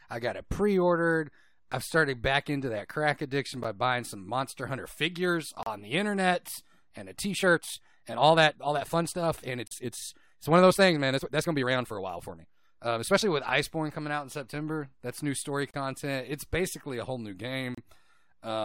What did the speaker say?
I got it pre-ordered. I've started back into that crack addiction by buying some Monster Hunter figures on the internet and a t-shirts and all that all that fun stuff and it's it's it's one of those things, man. That's that's going to be around for a while for me. Um, especially with Iceborne coming out in September, that's new story content. It's basically a whole new game. Um,